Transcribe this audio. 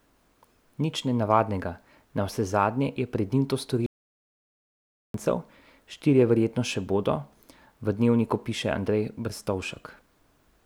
Nič nenavadnega, navsezadnje je pred njim to storilo republikancev, štirje verjetno še bodo, v Dnevniku piše Andrej Brstovšek.